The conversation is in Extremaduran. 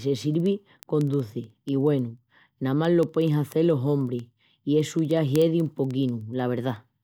se sirvi con ducis i, güenu, namás lo puein hazel los ombris. I essu ya hiedi un poquinu, la verdá!